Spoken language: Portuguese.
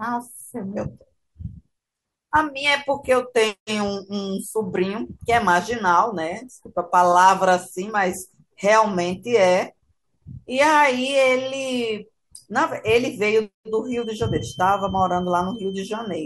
Nossa, meu Deus. A minha é porque eu tenho um, um sobrinho que é marginal, né? Desculpa a palavra assim, mas realmente é. E aí ele, na- ele veio do Rio de Janeiro, estava morando lá no Rio de Janeiro.